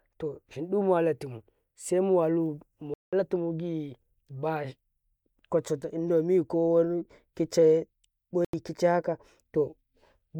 to shindu muwala tumu to semi walu muwalatumu giba ƙwaca ta indomie kowani kice ƙwai kice